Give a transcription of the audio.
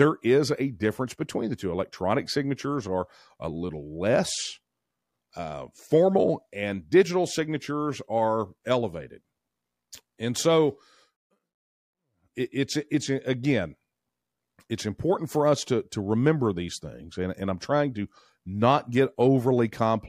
there is a difference between the two. Electronic signatures are a little less uh, formal and digital signatures are elevated. And so it, it's it's again, it's important for us to to remember these things. And, and I'm trying to not get overly complex